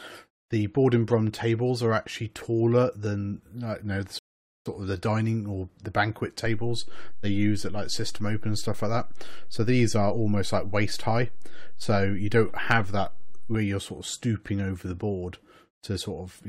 the board and brum tables are actually taller than you know sort of the dining or the banquet tables they use at like system open and stuff like that. So these are almost like waist high, so you don't have that where you're sort of stooping over the board to sort of you